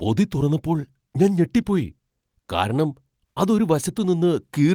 പൊതി തുറന്നപ്പോൾ ഞാൻ ഞെട്ടിപ്പോയി ,കാരണം അത് ഒരു വശത്ത് നിന്ന്